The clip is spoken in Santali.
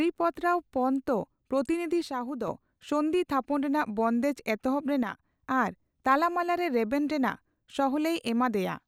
ᱥᱨᱤᱯᱚᱛᱨᱟᱣ ᱯᱚᱱᱛᱚ ᱯᱨᱚᱛᱤᱱᱤᱫᱷᱤ ᱥᱟᱦᱩ ᱫᱚ ᱥᱚᱱᱫᱷᱤ ᱛᱷᱟᱯᱚᱱ ᱨᱮᱱᱟᱜ ᱵᱚᱱᱫᱮᱡ ᱮᱛᱦᱵᱚ ᱨᱮᱱᱟᱜ ᱟᱨ ᱛᱟᱞᱟᱢᱟᱞᱟᱨᱮ ᱨᱮᱵᱮᱱ ᱨᱮᱱᱟᱜ ᱥᱚᱦᱚᱞᱮᱭ ᱮᱢᱟ ᱫᱮᱭᱟ ᱾